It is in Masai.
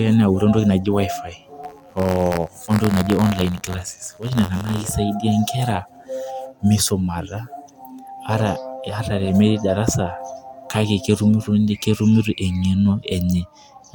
neyautua entoki naji wifi oo ntoki naji online classes ore oshi nenaa naa kisaidia inkera misumata hata meeti darasa kake ketum eng'eno enye